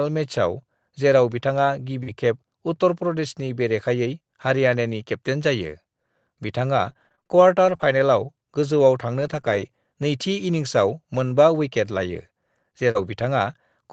मैचआव, जेराव बिथाङा गिबि खेब उत्तर प्रदेशनि बेरेखायै हरियाणानि केप्टेइन जायो; बिथाङा क्वार्टर फाइनेलआव गोजौआव थांनो थाखाय नैथि इनिंसआव मोनबा विकेट लायो, जेराव बिथाङा